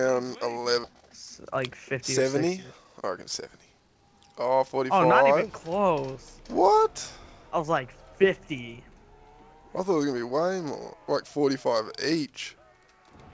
round 11? Like 50 70? I reckon 70. Oh, 45. Oh, not even close. What? I was like 50. I thought it was going to be way more, like 45 each.